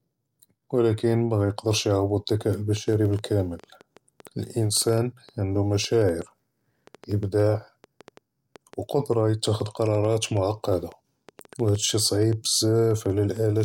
וּלָקִין מַכִּיַקוּדֶרש יְעוֹבֵּד אֶלְזְכָּא אֶלְבַּשَرִי כָּאמֵל, אֶלְאִנְסָאן עַנדוּ מַשָּׁاعִיר אֶלְאִבְדָاع וְאֶלְקֻדְרָה יִתַּחַדַּד קְרַארַאת מֻעַקָּדָה וְהָאדּ אֶלְשִּׁי צְעִיב בְּזַאף עַל אֶלְאָלָאת